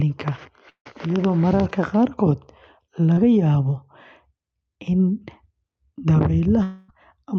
macallinka, iyadoo mararka qaarkood laga yaabo in dabaylaha